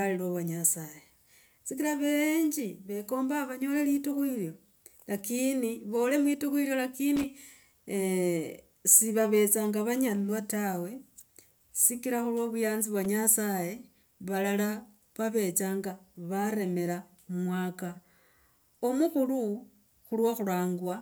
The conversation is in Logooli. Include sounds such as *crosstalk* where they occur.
ovulwalwo vwa nyasaye. Sikra eve nje vekomba khulola etikhu, lakini vole mwitukhu ilyo lakini, *hesitation* sivavetsanga vanyelwa tawe, sikira khu lwo vuyanzi vwa nyasaye. Valala vavechanga varemira, mumwaka omukhulu khulwo khulangwa